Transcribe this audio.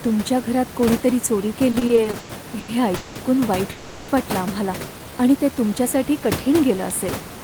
तुमच्या घरात कोणीतरी चोरी केलीये हे ऐकून वाईट वाटलं आम्हाला आणि ते तुमच्यासाठी कठीण गेलं असेल.